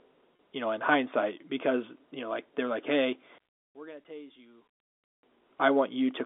You know, in hindsight, because you know, like they're like, hey, we're gonna tase you. I want you to